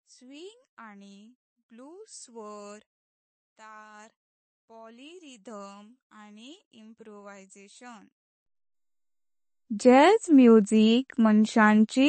स्विंग आनी ब्ल्यू स्वर, तार, पोलिरिदम आनी इम्प्रोवायज़ेशन, जॅज़ म्युझिक माणसांची